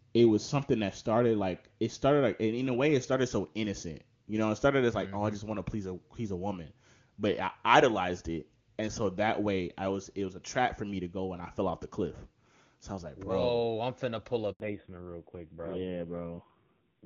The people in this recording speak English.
it was something that started like it started like in a way it started so innocent. You know, it started as like, mm-hmm. oh, I mm-hmm. just want to please a please a woman, but I idolized it, and so that way I was it was a trap for me to go and I fell off the cliff. So I was like, bro. Whoa, I'm finna pull a basement real quick, bro. Yeah, bro.